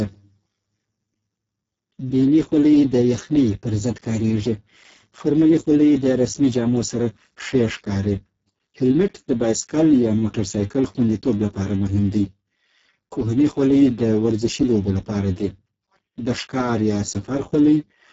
ده. بېنی خولۍ د یخنۍ پر ضد کارېږي. فرملي خولۍ د رسمي جامو سره ښې ښکاري. هیلمټ د بایسکل یا موټر سایکل خوندیتوب لپاره مهم دی. کوهني خولۍ د ورزشي لوبو لپاره دي. د ښکار یا سفر خولۍ